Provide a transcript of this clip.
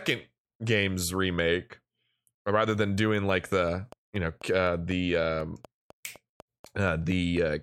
game's remake, rather than doing like the, you know, uh, the, um, uh, the uh,